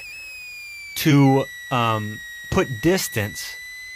to um, put distance